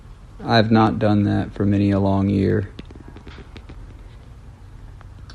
I have not done that for many a long year!